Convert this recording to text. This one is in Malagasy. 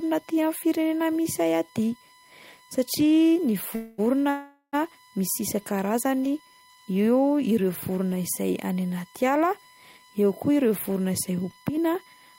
vorona aty amin'ny firenena misy ahy aty satria ny vorona misy isan- karazany, eo ireo vorona izay any anaty ala, eo koa ireo vorona izay ompiana